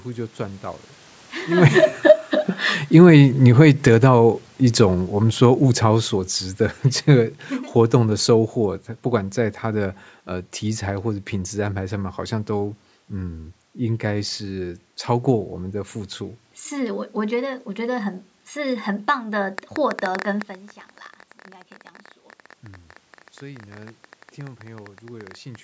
乎就赚到了，因为 因为你会得到。一种我们说物超所值的 这个活动的收获，不管在它的呃题材或者品质安排上面，好像都嗯应该是超过我们的付出。是我我觉得我觉得很是很棒的获得跟分享啦，应该可以这样说。嗯，所以呢，听众朋友如果有兴趣